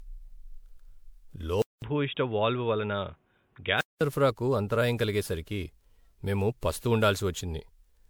లోపభూయిష్ట వాల్వ్ వలన గ్యాస్ సరఫరాకు అంతరాయం కలిగేసరికి మేం పస్తు ఉండాల్సి వచ్చింది,